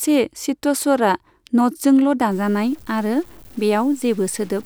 चित्तस्वरआ न'टसजोंल' दाजानाय आरो बेयाब जेबो सोदोब